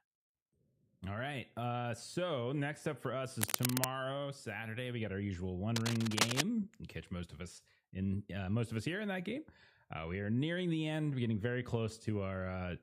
All right. Uh, so next up for us is tomorrow, Saturday. We got our usual one ring game. You catch most of us in uh, most of us here in that game. Uh, we are nearing the end. We're getting very close to our uh,